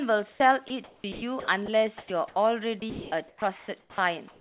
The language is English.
will sell it to you unless you're already a trusted client